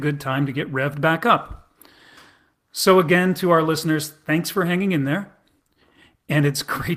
good time to get revved back up. So, again, to our listeners, thanks for hanging in there. And it's great